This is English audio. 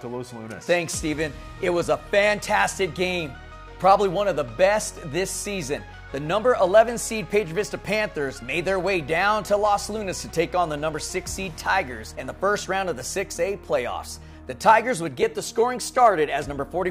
to Los Lunas. Thanks, Stephen. It was a fantastic game. Probably one of the best this season. The number 11 seed Piedra Vista Panthers made their way down to Los Lunas to take on the number 6 seed Tigers in the first round of the 6A playoffs. The Tigers would get the scoring started as number